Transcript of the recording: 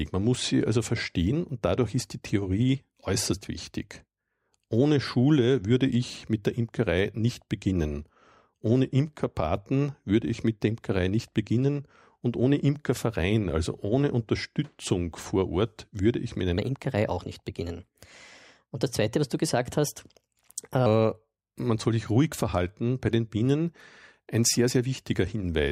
Man muss sie also verstehen und dadurch ist die Theorie äußerst wichtig. Ohne Schule würde ich mit der Imkerei nicht beginnen. Ohne Imkerpaten würde ich mit der Imkerei nicht beginnen und ohne Imkerverein, also ohne Unterstützung vor Ort, würde ich mit einer Imkerei auch nicht beginnen. Und das Zweite, was du gesagt hast, äh, man soll sich ruhig verhalten bei den Bienen, ein sehr, sehr wichtiger Hinweis.